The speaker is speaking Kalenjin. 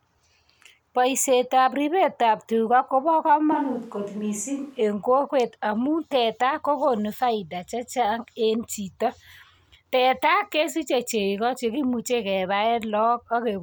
Boisietab ripetab tuga kobo kamanut kot mising eng kokwet amun teta kogonu faida chechang en chito. Teta kesiche chego che kimuche kepaen loog ak